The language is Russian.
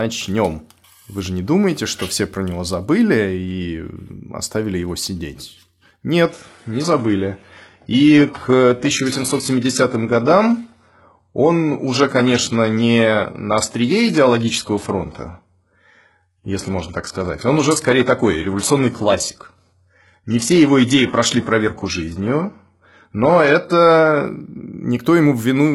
начнем. Вы же не думаете, что все про него забыли и оставили его сидеть? Нет, не забыли. И к 1870 годам он уже, конечно, не на острие идеологического фронта, если можно так сказать. Он уже скорее такой революционный классик. Не все его идеи прошли проверку жизнью, но это никто ему в вину